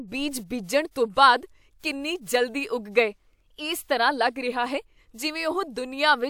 ਬੀਜ ਬੀਜਣ ਤੋਂ ਬਾਅਦ ਕਿੰਨੀ ਜਲਦੀ ਉੱਗ ਗਏ। ਇਸ ਤਰ੍ਹਾਂ ਲੱਗ ਰਿਹਾ ਹੈ ਜਿਵੇਂ ਉਹ ਦੁਨੀਆ ਵਿੱਚ